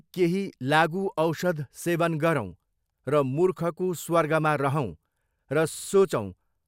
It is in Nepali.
केही लागुऔषध सेवन गरौँ र मुर्खको स्वर्गमा रहौँ र सोचौ